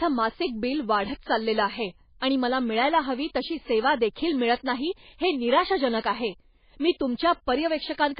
मासिक बिल वाढत चाललेलं आहे आणि मला मिळायला हवी तशी सेवादेखील मिळत नाही हे निराशाजनक आहे. मी तुमच्या पर्यवेक्षकांकडे